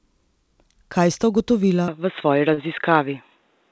Kaj sta ugotovila v svoji raziskavi?